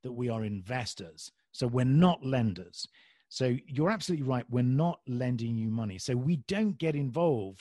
that we are investors. So we're not lenders. So you're absolutely right. We're not lending you money. So we don't get involved